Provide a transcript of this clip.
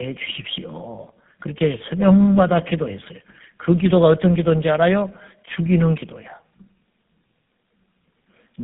해 주십시오. 그렇게 새벽마다 기도했어요. 그 기도가 어떤 기도인지 알아요? 죽이는 기도야.